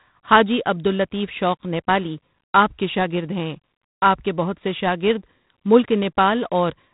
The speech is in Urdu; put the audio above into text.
حاجی عبدالطیف شوقؔ نیپالی آپ کے شاگرد ہیں آپ کے بہت سے شاگرد ملک نیپال اور